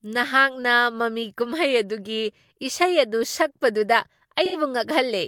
ꯅꯍꯥꯛꯅ ꯃꯃꯤ ꯀꯨꯝꯍꯩ ꯑꯗꯨꯒꯤ ꯏꯁꯩ ꯑꯗꯨ ꯁꯛꯄꯗꯨꯗ ꯑꯩꯕꯨ ꯉꯛꯍꯜꯂꯦ